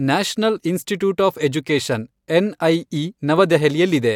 National institute of education NIE ನವದೆಹಲಿಯಲ್ಲಿದೆ.